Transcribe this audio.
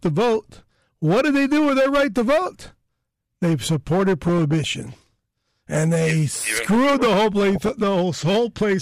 to vote, what did they do with their right to vote? They supported prohibition, and they Even screwed the whole place the whole place